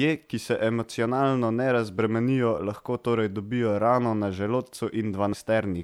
ki se emocionalno ne razbremenijo, lahko torej dobijo rano na želodcu in dvanajsterniku.